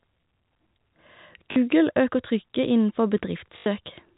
Google øker trykket innenfor bedriftssøk.